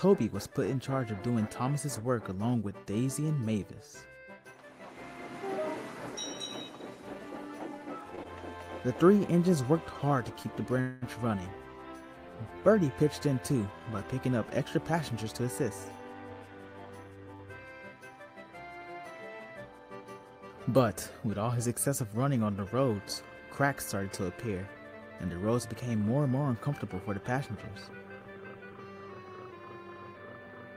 Toby was put in charge of doing Thomas's work along with Daisy and Mavis. The three engines worked hard to keep the branch running. Bertie pitched in too by picking up extra passengers to assist. But with all his excessive running on the roads, cracks started to appear and the roads became more and more uncomfortable for the passengers.